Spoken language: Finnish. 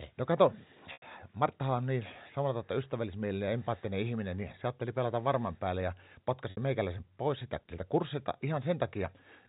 No kato, Marttahan on niin samalla tavalla ystävällismielinen ja empaattinen ihminen, niin se ajatteli pelata varman päälle ja potkasi meikäläisen pois sitä kurssilta ihan sen takia.